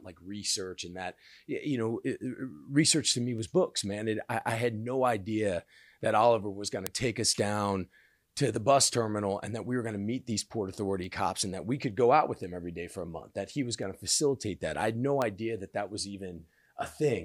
like research and that. You know, it, research to me was books, man. It, I, I had no idea that Oliver was going to take us down to the bus terminal and that we were going to meet these Port Authority cops and that we could go out with them every day for a month, that he was going to facilitate that. I had no idea that that was even a thing.